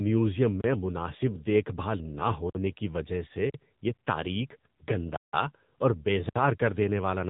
museum میں مناسب دیکھ بھال نہ ہونے کی وجہ سے یہ تاریک، گندا اور بیزار کر دینے والا